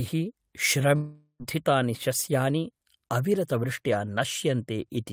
श्रमेण वर्धितानि शस्यानि अविरतवृष्ट्या नश्यन्ते इति